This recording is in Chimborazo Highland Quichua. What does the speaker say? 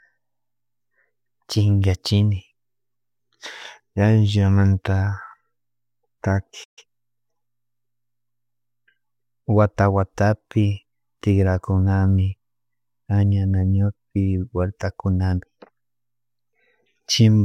chinkachini ñan llamanta taki watawatapi tigrakunami mañana ñukpi watakunana